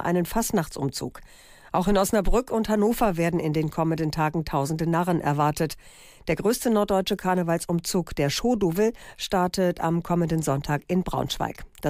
einen Fastnachtsumzug. Auch in Osnabrück und Hannover werden in den kommenden Tagen tausende Narren erwartet. Der größte norddeutsche Karnevalsumzug der Showduvel startet am kommenden Sonntag in Braunschweig.